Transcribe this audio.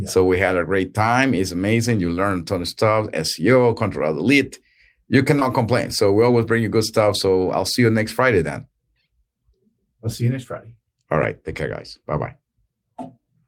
Yeah. So we had a great time. It's amazing. You learn a ton of stuff, SEO, control elite. You cannot complain. So we always bring you good stuff. So I'll see you next Friday, Dan. I'll see you next Friday. All right. Take care, guys. Bye bye.